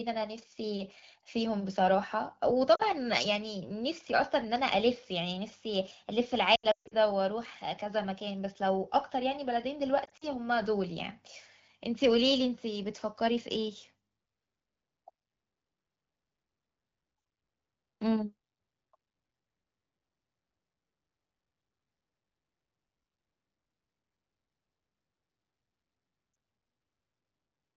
انا نفسي فيهم بصراحة وطبعا يعني نفسي اصلا ان انا الف يعني نفسي الف العالم كده واروح كذا مكان بس لو اكتر يعني بلدين دلوقتي هما دول يعني انتي قوليلي انتي بتفكري في ايه مم.